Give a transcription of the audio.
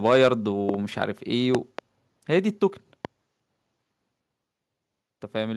اكسبايرد ومش عارف ايه و... هي دي التوكن انت فاهم